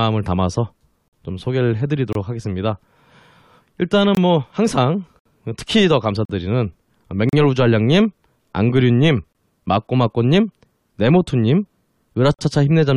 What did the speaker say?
마음을 담아서 좀 소개를 해드리도록 하겠습니다. 일단은 뭐 항상 특히 더 감사드리는 맹렬우주한량님, 안그류님, 마꼬마고님 네모투님, 으라차차